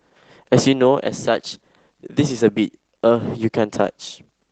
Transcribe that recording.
as you know as such this is a beat you can't touch